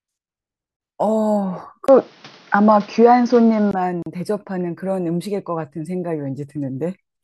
어, 그, 아마 귀한 손님만 대접하는 그런 음식일 것 같은 생각이 왠지 드는데.